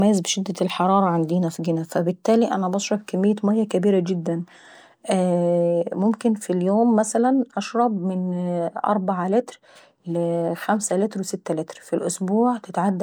بشدة الحرارة عيندينا في قنا، فالبتالي أنا باشرب كمية مية كابيرة جدا. ممكن في اليوم مثلا نشرب من أربعة لتر لخمسة لتر وستة لتر وفي الأسبوع ممكن تتعدى